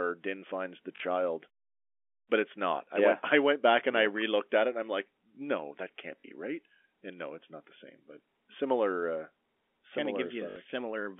where Din finds the child? But it's not. I yeah. went I went back and I relooked at it. and I'm like, no, that can't be right. And no, it's not the same, but similar. Uh, kind of gives aesthetic. you a similar